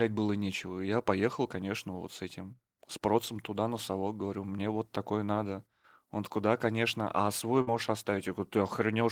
было нечего. Я поехал, конечно, вот с этим, с процем туда на совок, говорю, мне вот такое надо. Он куда, конечно, а свой можешь оставить. Я говорю, ты охренел,